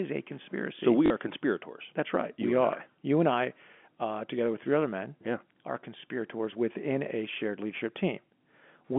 a conspiracy. So we are conspirators. That's right. You we are. I. You and I, uh, together with three other men, yeah. are conspirators within a shared leadership team.